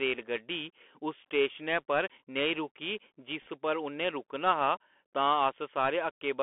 रेलगड्डी उस स्टेशनै पर नेईं रुकी जिस उप्पर इन रुकना हा तां अस सारे हक्के-बक्के